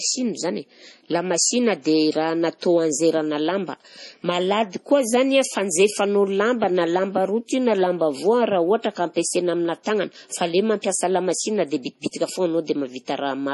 lamasinina zany, lamasinina dia raha natao hanzairana lamba, malady koa zany a fanjaifanao lamba na lamba rota io na lamba voa raha ohatra ka ampiasaina aminà tagnana fa aleo mampiasa lamasinina dia bitibitika foa anao dia mahavita raha